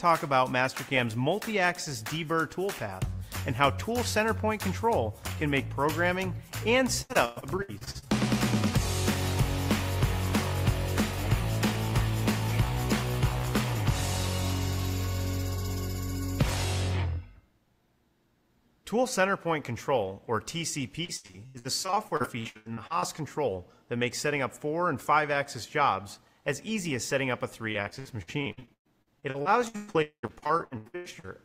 talk about Mastercam's multi-axis deburr toolpath and how tool center point control can make programming and setup a breeze. Tool Center Point Control, or TCPC, is a software feature in the Haas control that makes setting up 4 and 5 axis jobs as easy as setting up a three-axis machine. It allows you to place your part and fixture